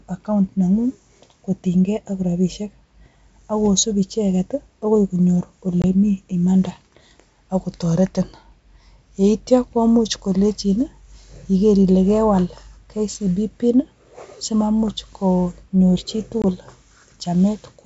account neng'ung kotinykee ak rabishek, akosib icheket okoi konyor elemii imanda akotoretin, yeityo komuch kolenchin ikeer ilee kewal KCB pin simamuch konyor chitukul chameet